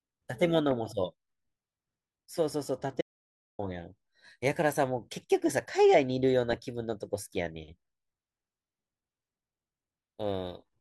建物もそう。そうそうそう、建そうやん。やからさ、もう結局さ、海外にいるような気分のとこ好きやね。うん。